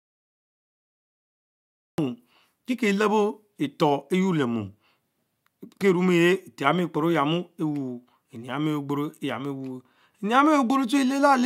ewa wanna kiekie elebo ftor lynour le mom, Keh numoveh etch amie ekperr ayama Ewuwun, Enchyamn Oh ogboro eyam Ewuwun. Ene Yami ehh ogboro elela